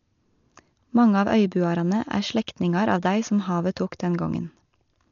Mange av øybuarane er slektningar av dei som havet tok den gongen.